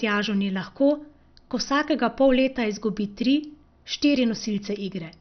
Matjažu ni lahko, ko vsakega pol leta izgubi tri, štiri nosilce igre.